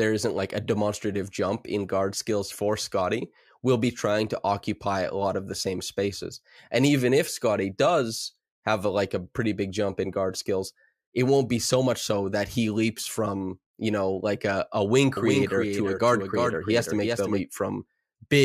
there isn't like a demonstrative jump in guard skills for Scottie, will be trying to occupy a lot of the same spaces. And even if Scottie does have a, like a pretty big jump in guard skills, it won't be so much so that he leaps from, you know, like a, a wing creator to a guard creator. He has to make the leap from